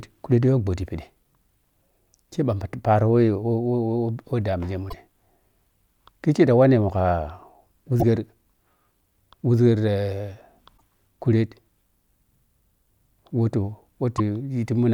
khured yo ɓhg ti phiɗi ke bhag kaki paaro wɔ wɔ wɔ damighe among kheighe ka wanne mu ka wuȝgheri wuȝgher eh khured wqtu wqtu titi